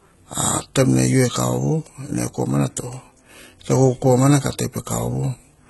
taem ne iu e kaovo ka tsiako komana ka nao kata e kaovo